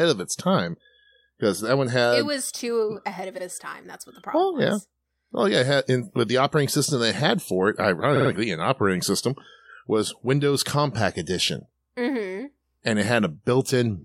ahead of its time because that one had it was too ahead of its time. That's what the problem. Oh yeah, was. oh yeah. Had, in, with the operating system they had for it, ironically, an operating system was Windows Compact Edition, mm-hmm. and it had a built-in